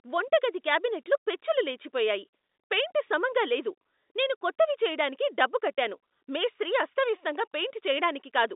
వంటగది క్యాబినెట్లు పెచ్చులు లేచిపోయాయి, పెయింట్ సమంగా లేదు. నేను కొత్తవి చెయ్యటానికి డబ్బు కట్టాను, మేస్త్రీ అస్తవ్యస్తంగా పెయింట్ చెయ్యటానికి కాదు!